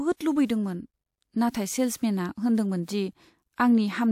लुबैदोंमोन, नाथाय सेल्समेनआ होनदोंमोन दि आंनि हामनाइ